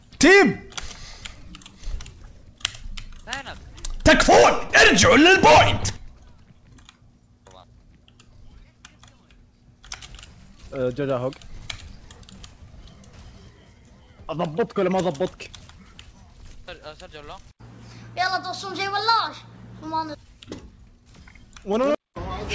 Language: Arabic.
تيم تكفون ارجعوا للبوينت آه، جوجا هوك اضبطك ولا ما اضبطك؟ سجل له يلا توصل جاي ولاش؟ وانا ايش